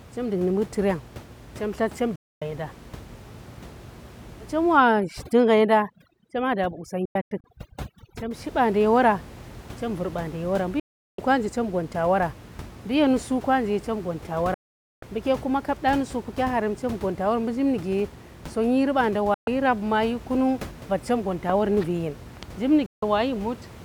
nu mbu chem tlat chem yenda, mbu chem wa dung gha ye nda shi baanda ye wora chem vur baanda ye wora mbu khuzukwa nje chem gwanta wora mbu ye nusukura nje chem gwanta wora, mbuke kuma kap dya nusuku kya ha wora chem gwanta wora, mbu njib nuge sonyiri baanda wayi rap ma yi kunung vat chem gwanta worye yen, njib nuge wayi mut